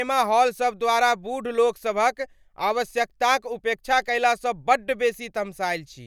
Hall सब द्वारा बूढ़ लोक सभक आवश्यकताक उपेक्षा कएलासँ बड्ड बेसी तमसायल छी।